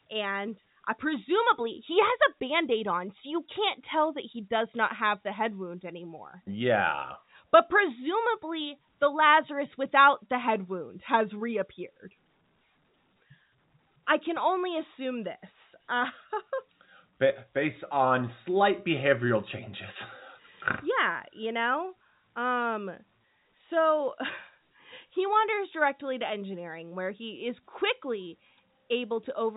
and uh, presumably he has a band-aid on so you can't tell that he does not have the head wound anymore yeah but presumably the lazarus without the head wound has reappeared I can only assume this. Uh, based on slight behavioral changes. yeah, you know? Um, so he wanders directly to engineering, where he is quickly able to